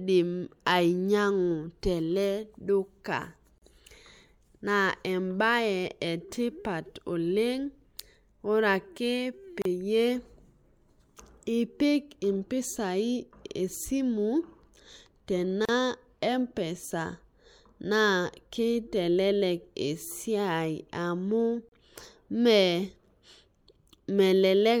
kidim ainyangu teleduka na embae etipat oleng amu ore ake pipik mpisai esimu tenaempesa na kitelek esiai amu melelek